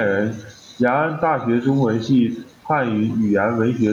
人；延安大学中文系汉语言文学